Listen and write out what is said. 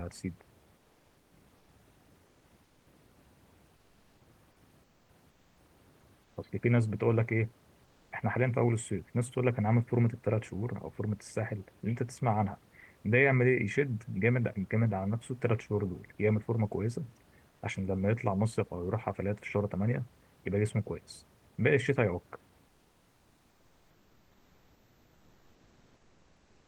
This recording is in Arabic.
هتسيب اصل في ناس بتقول لك ايه احنا حاليا في اول الصيف ناس تقول لك انا عامل فورمه الثلاث شهور او فورمه الساحل اللي انت تسمع عنها ده يعمل ايه يشد جامد جامد على نفسه الثلاث شهور دول يعمل فورمه كويسه عشان لما يطلع مصيف او يروح حفلات في شهر 8 يبقى جسمه كويس باقي الشتاء يعك